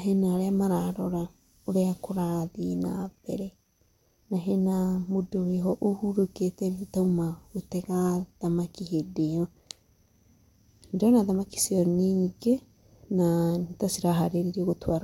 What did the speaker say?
hena arĩa mararora ũrĩa kũrathiĩ na mbere, na hena mũndũ ũrĩho ũhũrũkĩte nĩ ta auma gũtega thamaki hĩndĩ ĩyo. Ndĩrona thamaki icio nĩ nyingĩ na nĩ ta ciraharĩrĩrio gũtwarwo